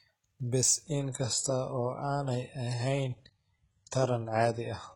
Bees Inkasta oo aanay ahayn taran caadi ah.